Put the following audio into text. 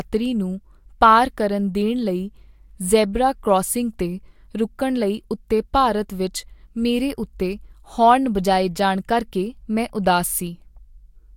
ਯਾਤਰੀ ਨੂੰ ਪਾਰ ਕਰਨ ਦੇਣ ਲਈ ਜ਼ੈਬਰਾ ਕਰਾਸਿੰਗ 'ਤੇ ਰੁਕਣ ਲਈ ਉੱਤੇ ਭਾਰਤ ਵਿੱਚ ਮੇਰੇ ਉੱਤੇ ਹਾਰਨ ਬਜਾਏ ਜਾਣ ਕਰਕੇ ਮੈਂ ਉਦਾਸ ਸੀ।